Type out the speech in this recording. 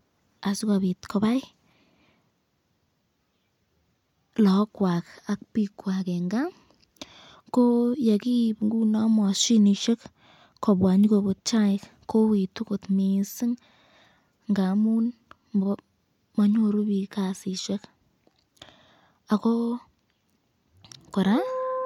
asikobit konai lakwak ak bikwsk eng kaa ,ko yekiib ingunon mashinishek kobwa nyokobut chaik kouitu kot missing ngamun manyoru bik kasisyek ,ako koraa